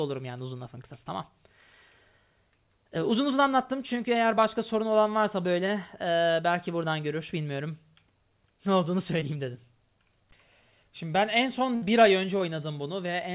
olurum yani uzun lafın kısası tamam. Ee, uzun uzun anlattım çünkü eğer başka sorun olan varsa böyle e, belki buradan görüş bilmiyorum. Ne olduğunu söyleyeyim dedim. Şimdi ben en son bir ay önce oynadım bunu ve en